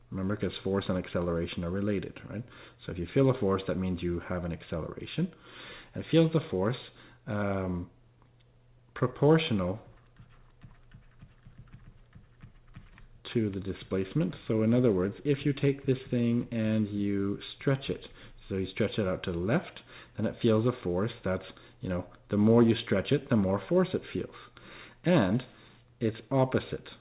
Remember, because force and acceleration are related, right? So if you feel a force, that means you have an acceleration. It feels the force. Um, proportional to the displacement. So in other words, if you take this thing and you stretch it, so you stretch it out to the left, then it feels a force that's, you know, the more you stretch it, the more force it feels. And it's opposite